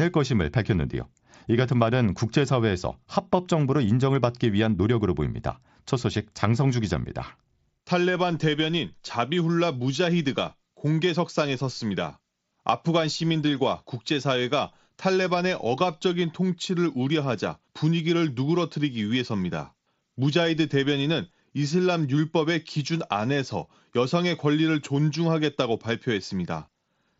것임을 밝혔는데요. 이 같은 말은 국제사회에서 합법정부로 인정을 받기 위한 노력으로 보입니다. 첫 소식 장성주 기자입니다. 탈레반 대변인 자비훌라 무자히드가 공개 석상에 섰습니다. 아프간 시민들과 국제사회가 탈레반의 억압적인 통치를 우려하자 분위기를 누그러뜨리기 위해서입니다. 무자이드 대변인은 이슬람 율법의 기준 안에서 여성의 권리를 존중하겠다고 발표했습니다.